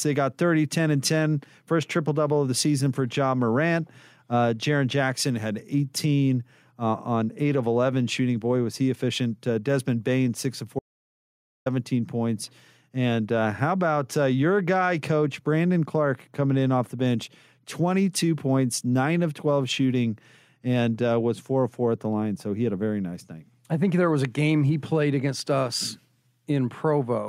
they got 30, 10, and 10. First triple double of the season for Ja Morant. Uh, Jaren Jackson had 18 uh, on 8 of 11 shooting. Boy, was he efficient. Uh, Desmond Bane, 6 of 14 17 points. And uh, how about uh, your guy, coach Brandon Clarke, coming in off the bench? 22 points, 9 of 12 shooting, and uh, was 4 of 4 at the line. So he had a very nice night. I think there was a game he played against us in Provo